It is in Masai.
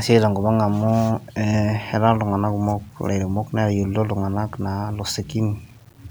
siai tenkop amu etaa tunganak kumok ilairemok netayiolito iltung'anak ilosekin